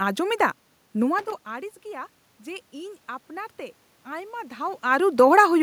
ᱟᱸᱡᱚᱢ ᱮᱫᱟ ? ᱱᱚᱣᱟ ᱫᱚ ᱟᱹᱲᱤᱥ ᱜᱮᱭᱟ ᱡᱮ ᱤᱧ ᱟᱯᱱᱟᱨᱛᱮ ᱟᱭᱢᱟ ᱫᱷᱟᱣ ᱟᱹᱨᱩ ᱫᱚᱲᱦᱟ